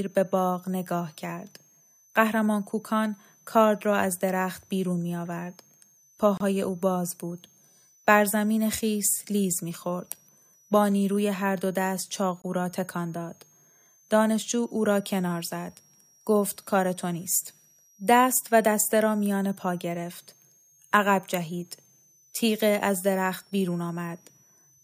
به باغ نگاه کرد. قهرمان کوکان کارد را از درخت بیرون می آورد. پاهای او باز بود. بر زمین خیس لیز میخورد. با نیروی هر دو دست چاقو را تکان داد. دانشجو او را کنار زد. گفت کار تو نیست. دست و دسته را میان پا گرفت. عقب جهید. تیغه از درخت بیرون آمد.